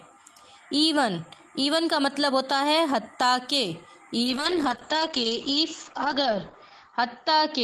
even even का मतलब होता है हती के ईवन हती के इफ़ अगर हती के